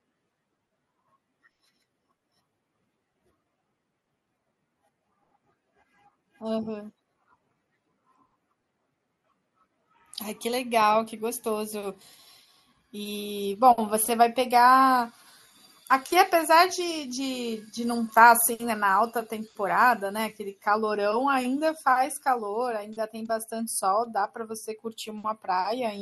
Aham. Ai, que legal, que gostoso. E, bom, você vai pegar. Aqui, apesar de, de, de não estar assim, né, na alta temporada, né, aquele calorão, ainda faz calor, ainda tem bastante sol, dá para você curtir uma praia